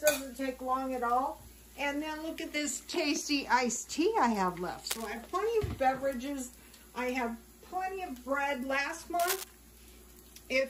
doesn't take long at all. And then look at this tasty iced tea I have left. So I have plenty of beverages. I have plenty of bread last month. If